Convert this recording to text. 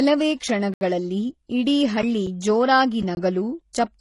ಕೆಲವೇ ಕ್ಷಣಗಳಲ್ಲಿ ಇಡೀ ಹಳ್ಳಿ ಜೋರಾಗಿ ನಗಲು, ಚಪ್ಪಾಳೆ